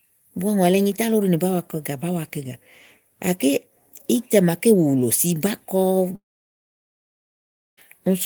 ba ŋùàlà ínyi tálɔ ni bàáa wa kɔ ègà, bàáa wa kɔ ègà. gàké ítɛ màaké wùlò si bá kɔ úni sú